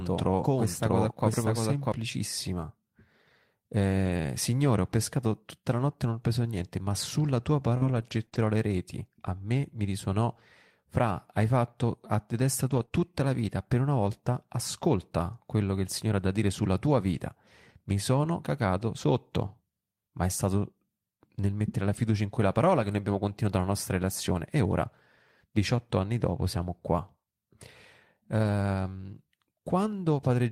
contro questa cosa qua, proprio semplicissima. Eh, Signore, ho pescato tutta la notte e non ho preso niente, ma sulla tua parola getterò le reti. A me mi risuonò. Fra, hai fatto a testa tua tutta la vita, per una volta ascolta quello che il Signore ha da dire sulla tua vita. Mi sono cacato sotto, ma è stato nel mettere la fiducia in quella parola che noi abbiamo continuato la nostra relazione e ora 18 anni dopo siamo qua. Ehm, quando padre